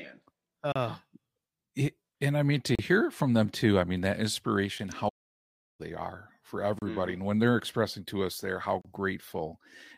Uh, and I mean to hear it from them too. I mean that inspiration, how they are for everybody, mm and when they're expressing to us there how grateful,